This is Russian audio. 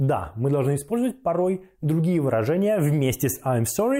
да, мы должны использовать порой другие выражения вместе с I'm sorry